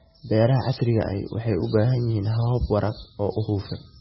Beeraha casriga ahi waxay u baahan yihiin habab waraab oo hufan.